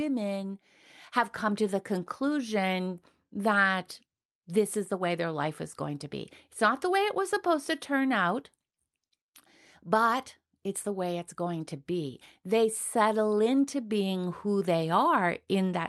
women have come to the conclusion that this is the way their life is going to be. It's not the way it was supposed to turn out, but it's the way it's going to be. They settle into being who they are in that